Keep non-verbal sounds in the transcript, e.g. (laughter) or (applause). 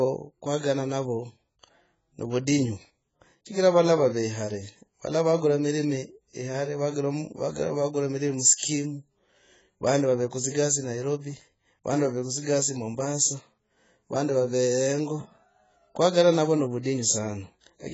kwagana navo novudinyu. Chigira valala vave hale, valala vakura mirimi (hesitation) hale, vagula, vagula mirimi mu scheme vandi vave kudzi gasi. Nairobi vandi vave kudzi gasi. Mombasa vandi vave hengo kwagana navo novudinyu sana.